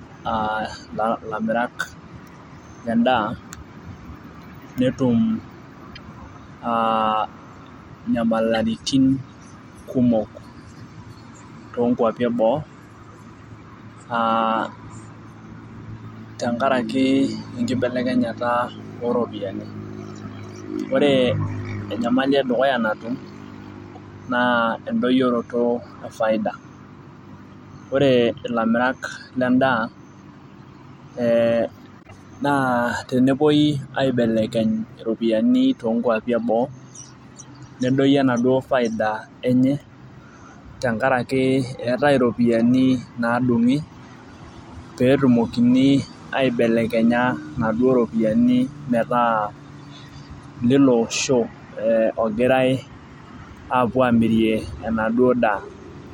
ilamirak lendaa netum aa inyamalaritin kumok toonkuapi eboo aa tenkaraki enkibelekenyata ooropiyiani ore enyamali edukuya natum naa endoyiroto e faida ,ore tenepuoi aibelekeny iropiyiani toonkuapi eboo nedoyio enaduo faida enye tenkaraki eetai iropiyiani naadungi peetumokini aibelekenya inaduo ropiyiani metaa ino osho ogirai aamirie enaduo daa